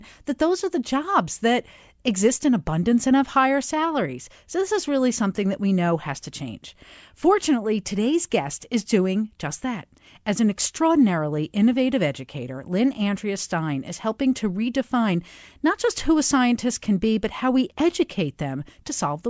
that those are the jobs that exist in abundance and have higher salaries. So, this is really something that we know has to change. Fortunately, today's guest is doing just that. As an extraordinarily innovative educator, Lynn Andrea Stein is helping to redefine not just who a scientist can be, but how we educate them to solve the